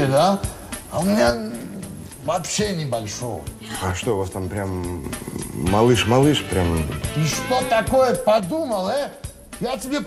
да? А у меня вообще небольшой. А что, у вас там прям малыш-малыш прям... Ты что такое подумал, э? Я тебе